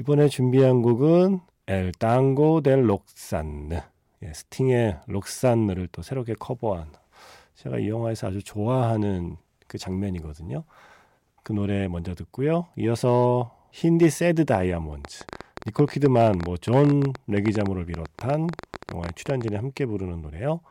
이번에 준비한 곡은 엘 땅고 델 록산느 예, 스팅의 록산느를 또 새롭게 커버한 제가 이 영화에서 아주 좋아하는 그 장면이거든요. 그 노래 먼저 듣고요. 이어서 힌디 새드 다이아몬즈 니콜 키드만 뭐 존 레기자모를 비롯한 영화의 출연진이 함께 부르는 노래요.